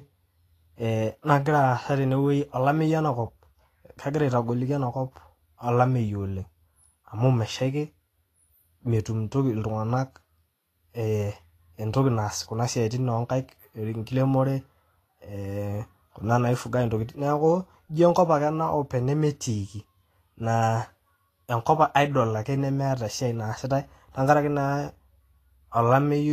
nagira aasa tene olameiyu ana kegira aitagoliki anakop olameiyu oleng amuumeshaki metum ntoki ltunganak, entoki naasa kuna siatin onkaik, enkiremore naifugai ntokitin, naaku ijo enkop ake ena openye nemetiiki naa enkop idle ake nemeeta esiaai naasitae tengaraki naa olameiyu